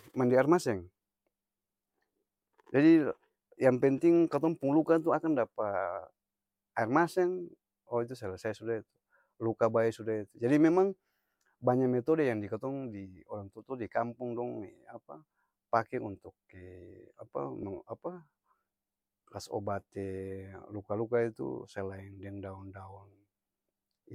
mandi aer maseng! Jadi, yang penting katong pung luka tu akang dapa aer maseng, o' itu selesai sudah itu, luka bae suda itu jadi memang, banya metode yang di katong di orang tua-tua di kampung dong'e apa? pake untuk kas obat luka-luka itu selaeng deng daong-daong,